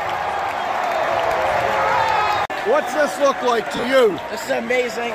What's this look like to you? This is amazing.